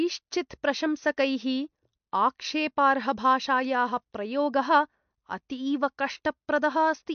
कैश्चित् प्रशंसकैः आक्षेपार्हभाषायाः प्रयोगः अतीव कष्टप्रदः अस्ति।